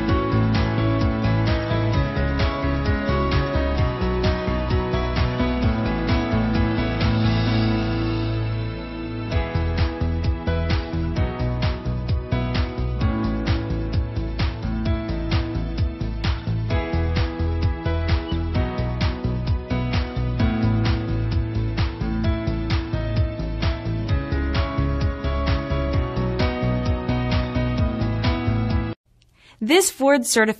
This Ford certified